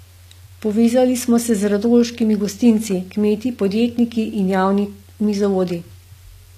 Povezali smo se z radolškimi gostinci, kmeti, podjetniki in javnimi zavodi.